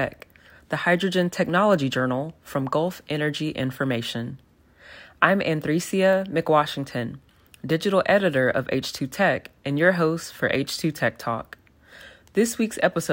Tech, the Hydrogen Technology Journal from Gulf Energy Information. I'm Anthresia McWashington, digital editor of H2 Tech, and your host for H2 Tech Talk. This week's episode